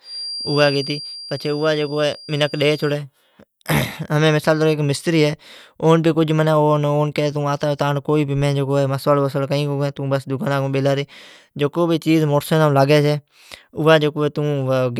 پچھی منکھ ڈی چھوڑی۔ ھمیں مثال طور ھیک مستری ھی، اون توں کہ آتا ۔ تاں کٹھوں مسواڑ بسواڑ کھیں کو گیں، توں دکان نام بیلا ری۔ کوئی چیز موٹرسائکلام لاگی چھی، ائا توں